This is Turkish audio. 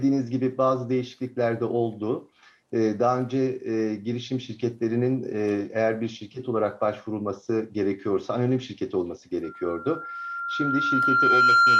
gibi bazı değişiklikler de oldu. Ee, daha önce e, girişim şirketlerinin e, eğer bir şirket olarak başvurulması gerekiyorsa anonim şirket olması gerekiyordu. Şimdi şirketi olmasına